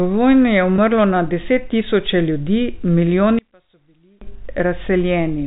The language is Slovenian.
vojni je umrlo na deset tisoče ljudi, milijoni pa so bili razseljeni.